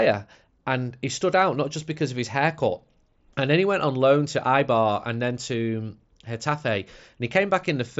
player. And he stood out not just because of his haircut, and then he went on loan to Eibar and then to Getafe. And he came back in the